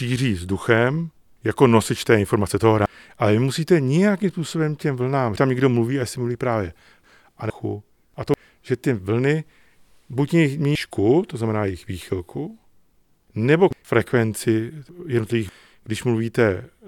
šíří s duchem jako nosič té informace, toho Ale vy musíte nějakým způsobem těm vlnám tam někdo mluví a jestli mluví právě anebo potichu. A to že ty vlny buď měníte výšku, to znamená jejich výchylku, nebo frekvenci jednotlivých když mluvíte eh,